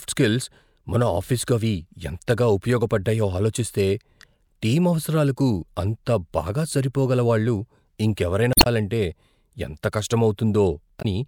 skills, మన ఆఫీసుకు అవి ఎంతగా ఉపయోగపడ్డాయో ఆలోచిస్తే, టీం అవసరాలకు అంత బాగా సరిపోగల వాళ్ళు ఇంకెవరైనా దొరకాలంటే ఎంత కష్టం అవుతుందో అని